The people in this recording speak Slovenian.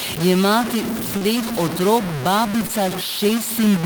Je mati treh otrok, babica šestim